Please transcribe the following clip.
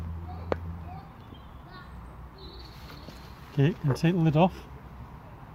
Okay, and take the lid off.